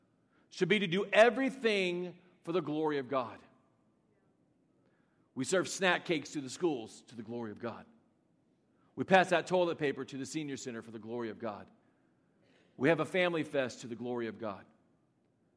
should be to do everything for the glory of God. We serve snack cakes to the schools to the glory of God. We pass out toilet paper to the senior center for the glory of God. We have a family fest to the glory of God.